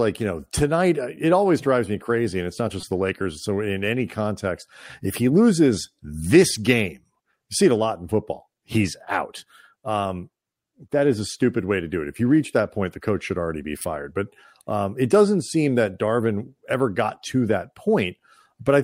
like you know tonight uh, it always drives me crazy, and it's not just the Lakers. So in any context, if he loses this game, you see it a lot in football. He's out. Um, that is a stupid way to do it. If you reach that point, the coach should already be fired. But um, it doesn't seem that Darvin ever got to that point. But I